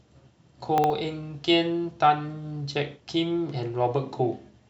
Koh Eng Kian Tan Jiak Kim and Robert Goh